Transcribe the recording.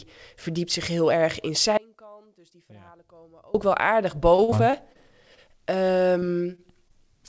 verdiept zich heel erg in zijn ook wel aardig boven. Ehm,